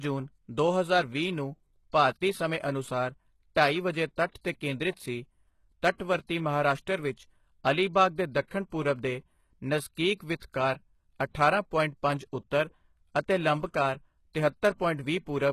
ਜੂਨ, ਦੋ ਹਜ਼ਾਰ ਵੀਹ ਨੂੰ ਭਾਰਤੀ ਸਮੇਂ ਅਨੁਸਾਰ ਢਾਈ ਵਜੇ ਤਟ ਤੇ ਕੇਂਦ੍ਰਿਤ ਸੀ, ਤਟਵਰਤੀ ਮਹਾਰਾਸ਼ਟਰ ਵਿੱਚ ਅਲੀਬਾਗ ਦੇ ਦੱਖਣ ਪੂਰਬ ਦੇ ਨਜ਼ਕੀਕ ਵਿਥਕਾਰ ਅਠਾਰਾਂ ਪੋਇੰਟ ਪੰਜ ਉੱਤਰ ਅਤੇ ਲੰਬਕਾਰ ਤਿਹੱਤਰ ਪੋਇੰਟ ਵੀਹ ਪੂਰਬ,